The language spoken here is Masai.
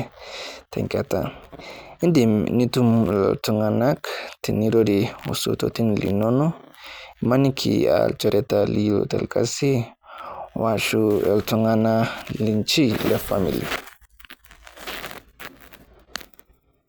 teng'ata. Eedim nitum lelo Tung'anak tenitotore isotuatin linonok emaniki aa ilnchoreta liyiolo tolkasi oashu iltung'anak linchi lefamamili.